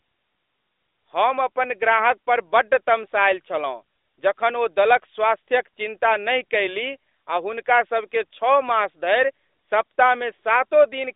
हम अपन ग्राहक पर बड्ड तमसायल छलहुँ जखन ओ दलक स्वास्थ्यक चिन्ता नहि कयलीह आ हुनका सबकेँ छओ मास धरि सप्ताहमे सातो दिन